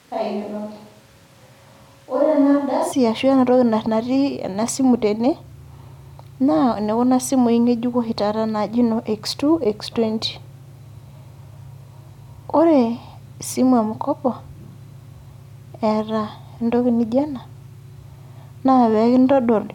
aikenoki. Ore enardasi ashu enatoki natii enasimu tene, naa enekuna simui ng'ejuko oshi taata naji no X2, X20. Ore esimu e mkopo, eeta entoki nijo ena, na pekintodol